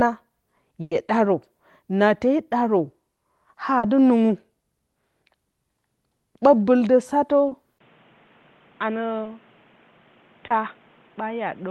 hye ɗarǝn tee ɗarǝ ha adɨ nungu ɓo bɨldǝ saatǝ tɨ taa ɓa iya dǝru